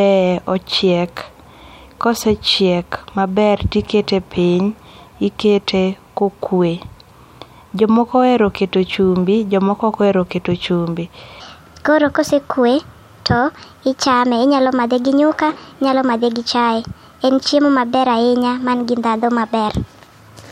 ochiek kosechiek maber to ikete piny, ikete ka okwe, jomoko ohero keto chumbi jomoko okohero keto chumbi c, koro kosekwe to ichame inyalo mathe gi nyuka, inyalo mathe gi chai en chiemo maber ahinya mangi thatho maber